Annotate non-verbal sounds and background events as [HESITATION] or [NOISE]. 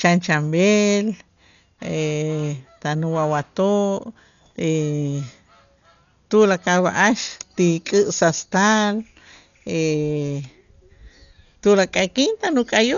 chanchab'el [HESITATION] tan uwawatoo' [HESITATION] tulakal b'a'ax ti k'ä' sastal [HESITATION] tulakal k'in tan uk'ayoo'